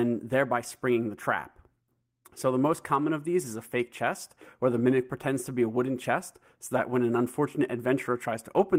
then thereby springing the trap. So, the most common of these is a fake chest, where the mimic pretends to be a wooden chest so that when an unfortunate adventurer tries to open